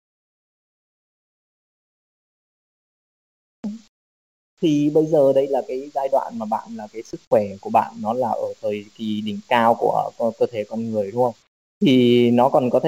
Ừ. thì bây giờ đây là cái giai đoạn mà bạn là cái sức khỏe của bạn nó là ở thời kỳ đỉnh cao của co- cơ thể con người đúng không thì nó còn có